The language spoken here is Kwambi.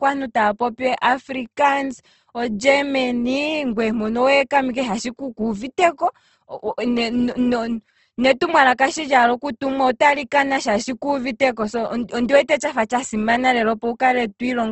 aantu taya popi, afrikaans, germany maala ngweye mpono oweekama ike shaashi kuuviteko, netu mwalaka shi lyaala okutumwa otali kana shaashi omuntu kuuviteko, so, ondi wete tshafa tsha simana lela twiilongo